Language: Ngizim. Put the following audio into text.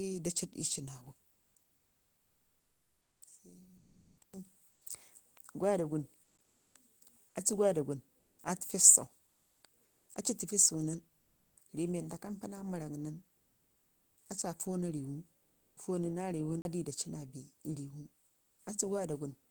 da cərrɗi naqulək sai gaada gun aci gwada gun aa təfe ii sussau aci fəfi sussu nən bee wanda kawpaa naa mərak nən aci aa foona riwu foonuna riwun dayi da ci naa biwu aci gwadagun